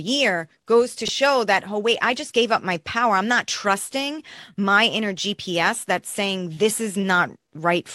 year goes to show that, oh, wait, I just gave up my power. I'm not trusting my inner GPS that's saying this is not right